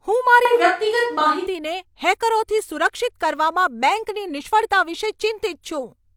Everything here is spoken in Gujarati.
હું મારી વ્યક્તિગત માહિતીને હેકરોથી સુરક્ષિત કરવામાં બેંકની નિષ્ફળતા વિશે ચિંતિત છું.